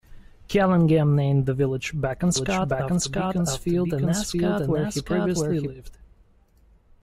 Callingham named the village 'Bekonscot' after Beaconsfield and Ascot where he previously lived.